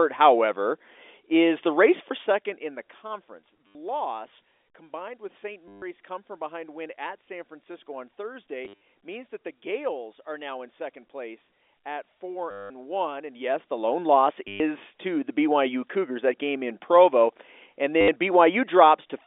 hurt, however, is the race for second in the conference. The loss combined with St. Mary's come from behind win at San Francisco on Thursday means that the Gaels are now in second place at 4 and 1 and yes, the lone loss is to the BYU Cougars that game in Provo. And then BYU drops to